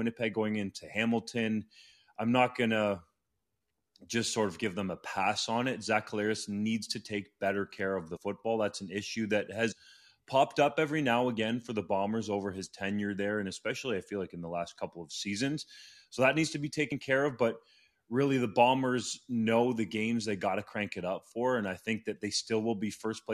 Winnipeg going into Hamilton. I'm not going to just sort of give them a pass on it. Zach Collaros needs to take better care of the football. That's an issue that has popped up every now again for the Bombers over his tenure there, and especially I feel like in the last couple of seasons. So that needs to be taken care of. But really, the Bombers know the games they got to crank it up for, and I think that they still will be first